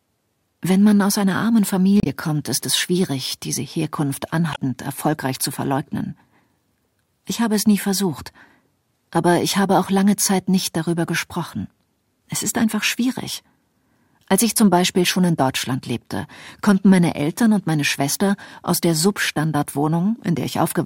Wenn man aus einer armen Familie kommt, ist es schwierig, diese Herkunft anhaltend erfolgreich zu verleugnen. Ich habe es nie versucht, aber ich habe auch lange Zeit nicht darüber gesprochen. Es ist einfach schwierig. Als ich zum Beispiel schon in Deutschland lebte, konnten meine Eltern und meine Schwester aus der Substandardwohnung, in der ich